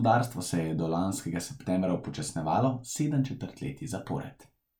Gospodarstvo se je do lanskega septembra upočasnjevalo sedem četrtletij zapored.